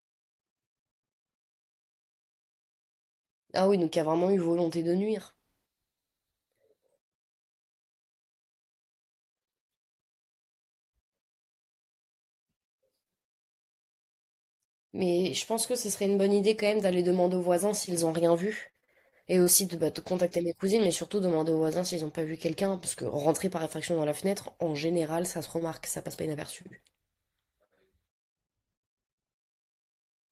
Ah oui, donc il y a vraiment eu volonté de nuire. Mais je pense que ce serait une bonne idée quand même d'aller demander aux voisins s'ils ont rien vu. Et aussi de, bah, de contacter mes cousines, mais surtout demander aux voisins s'ils n'ont pas vu quelqu'un, hein, parce que rentrer par effraction dans la fenêtre, en général, ça se remarque, ça passe pas inaperçu.